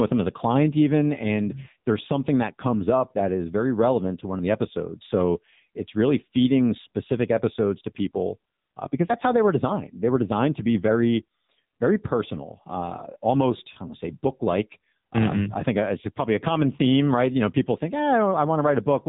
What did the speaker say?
with them as a client, even, and mm-hmm. there's something that comes up that is very relevant to one of the episodes. So it's really feeding specific episodes to people uh, because that's how they were designed. They were designed to be very, very personal, uh, almost, I don't want to say book like uh, mm-hmm. Uh, I think uh, it's probably a common theme, right? You know, people think, eh, oh, I want to write a book.